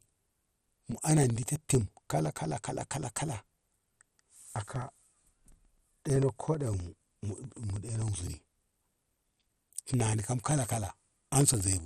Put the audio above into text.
mu ana di dat tim kala kala kala a ka ɗeno ko ɗemu mu ɗeno zuni tunani kam kala kala amse zoi